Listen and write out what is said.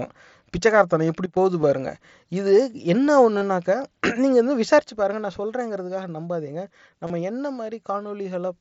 பிச்சைக்காரத்தனம் எப்படி போகுது பாருங்க இது என்ன ஒன்றுனாக்கா நீங்கள் வந்து விசாரித்து பாருங்கள் நான் சொல்கிறேங்கிறதுக்காக நம்பாதீங்க நம்ம என்ன மாதிரி காணொலிகளை